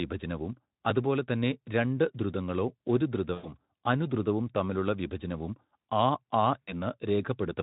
വിഭജനവും, അതുപോലെതന്നെ രണ്ട് ധ്രുതങ്ങളോ ഒരു ധൃതവും അനുധ്രുതവും തമ്മിലുള്ള വിഭജനവും 'ആ ആ ' എന്ന് രേഖപ്പെടുത്തപ്പെടും.